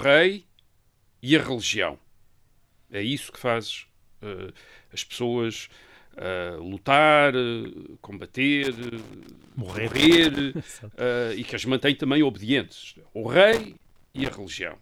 rei e a religião. É isso que faz uh, eh, as pessoas uh, lutar, uh, combater, morrer, morrer e que as mantém também obedientes. O rei e a religião.